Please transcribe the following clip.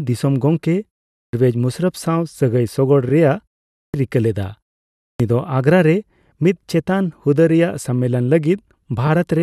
ᱫᱤᱥᱚᱢ ᱜᱚᱢᱠᱮ ᱯᱟᱨᱵᱷᱮᱡᱽ ᱢᱩᱥᱟᱨᱚᱯᱷ ᱥᱟᱣ ᱥᱟᱹᱜᱟᱹᱭ ᱥᱳᱜᱳᱲ ᱨᱮᱭᱟᱜ ᱨᱤᱠᱟᱹᱞᱮᱫᱟ, ᱩᱱᱤᱫᱚ ᱟᱜᱽᱜᱨᱟ ᱨᱮ ᱢᱤᱫ ᱪᱮᱛᱟᱱ ᱦᱩᱫᱟᱹᱨᱮᱭᱟᱜ ᱥᱚᱱᱢᱮᱞᱚᱱ ᱞᱟᱹᱜᱤᱫ ᱵᱷᱟᱨᱚᱛ